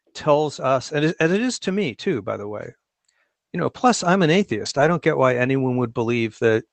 tells us, and as it is to me too, by the way. You know, plus I'm an atheist. I don't get why anyone would believe that,